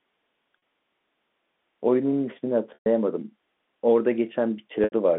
oyunun ismini hatırlayamadım. Orada geçen bir tiradı vardı,